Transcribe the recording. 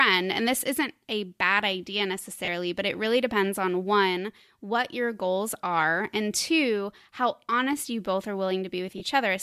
friend. And this isn't a bad idea necessarily, but it really depends on one, what your goals are, and two, how honest you both are willing to be with each other,